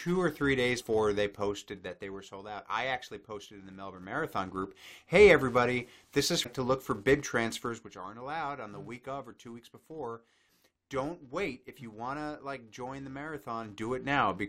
two or three days before they posted that they were sold out, I actually posted in the Melbourne Marathon group, hey everybody, this is to look for bib transfers which aren't allowed on the mm. week of or two weeks before. Don't wait. If you wanna like join the marathon, do it now